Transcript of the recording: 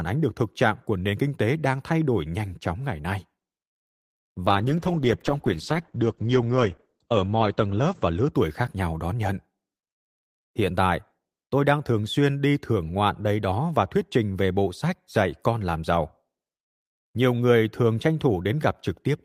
ánh được thực trạng của nền kinh tế đang thay đổi nhanh chóng ngày nay. Và những thông điệp trong quyển sách được nhiều người ở mọi tầng lớp và lứa tuổi khác nhau đón nhận. Hiện tại, tôi đang thường xuyên đi thưởng ngoạn đây đó và thuyết trình về bộ sách dạy con làm giàu. Nhiều người thường tranh thủ đến gặp trực tiếp